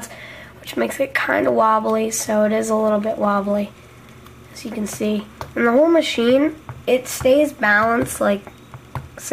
which makes it kind of wobbly, so it is a little bit wobbly, as you can see. And the whole machine, it stays balanced like